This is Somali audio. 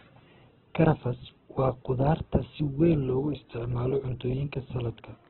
Karafs waa khudrad si weyn loogu isticmaalo cuntooyinka saladka.